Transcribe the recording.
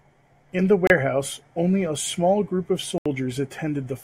In the warehouse, only a small group of soldiers attended the